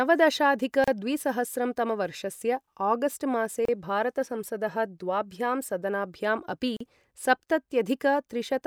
नवदशाधिक द्विसहस्रं तमवर्षस्य आगस्ट् मासे भारतसंसदः द्वाभ्यां सदनाभ्यां अपि, सप्तत्यधिक